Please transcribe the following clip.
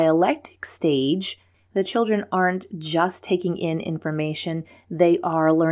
dialectic stage, the children aren't just taking in information, they are learning